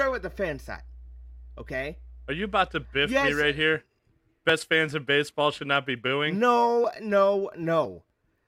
start with the fan side. Okay. Are you about to biff yes. me right here? Best fans in baseball should not be booing. No, no, no.